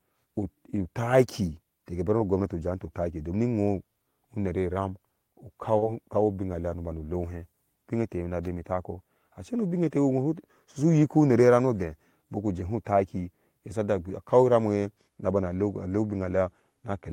utaki teke bera nu gwannati ujawmte utaki domin nwo u nere eram ukan ibm a leya ni uban uleu ohee bin eite yom na bemi takoo asai ni ubin ete usunu uyi unere ram no deh biku ujehm utaki asija kawi ram ewe na bana leu ubin a leya na keleye